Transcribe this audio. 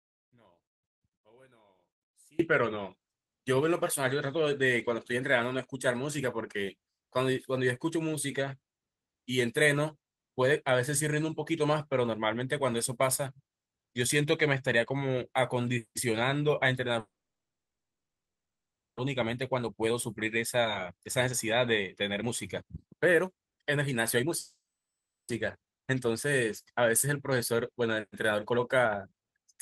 pero no. Yo en lo personal, yo trato de, de cuando estoy entrenando no escuchar música porque cuando, cuando yo escucho música y entreno, puede, a veces sí rindo un poquito más, pero normalmente cuando eso pasa, Yo siento que me estaría como acondicionando a entrenar únicamente cuando puedo suplir esa, esa necesidad de tener música. Pero en el gimnasio hay música. Entonces, a veces el profesor, bueno, el entrenador coloca,